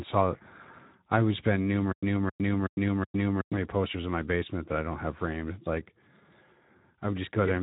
saw i would spend numerous many posters in my basement that i don't have framed it's like I would just go there and